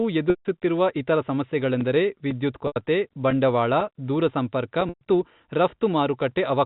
ಎದುರಿಸುತ್ತಿರುವ ಇತರ ಸಮಸ್ಯೆಗಳೆಂದರೆ ವಿದ್ಯುತ್ ಕೊರತೆ, ಬಂಡವಾಳ, ದೂರಸಂಪರ್ಕ ಮತ್ತು ರಫ್ತು ಮಾರುಕಟ್ಟೆ